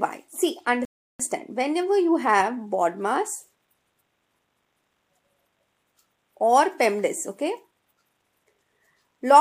why see understand whenever you have BODMAS or PEMDAS. Okay. Lot